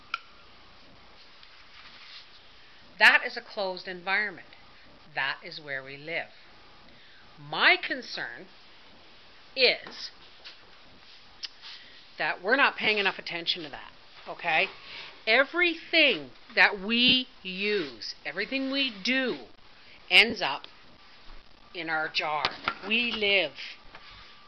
That is a closed environment. That is where we live. My concern is that we're not paying enough attention to that. Okay? Everything that we use, everything we do, ends up in our jar. We live.